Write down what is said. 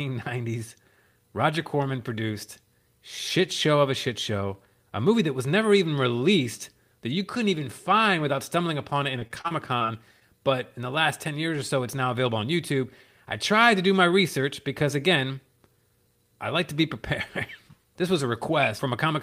1990s Roger Corman produced shit show of a shit show, a movie that was never even released, that you couldn't even find without stumbling upon it in a Comic Con. But in the last 10 years or so, it's now available on YouTube. I tried to do my research because, again, I like to be prepared. This was a request from a